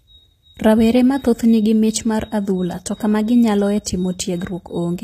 Rawere mathoth ni gi mich mar adhula to kama ginyaloe timo tiegruok ong'e.